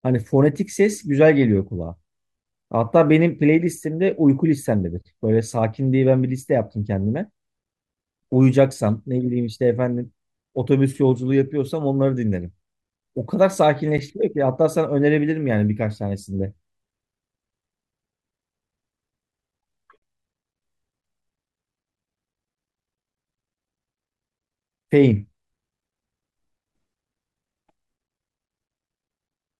Hani fonetik ses güzel geliyor kulağa. Hatta benim playlistimde uyku listemdedir. Böyle sakin diye ben bir liste yaptım kendime. Uyuyacaksam ne bileyim işte efendim otobüs yolculuğu yapıyorsam onları dinlerim. O kadar sakinleştiriyor ki hatta sana önerebilirim yani birkaç tanesinde. Fame.